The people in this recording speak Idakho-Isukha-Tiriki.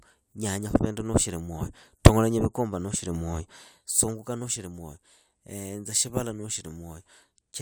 nyanyakhu vindu nuushili mwoyo, tong'olanya vikumba nushili mwoyo, sunguka nushili mwoyo. henza shivala nushili mwoyo,